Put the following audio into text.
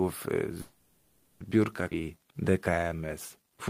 e, zbiórka krwi, DKMS,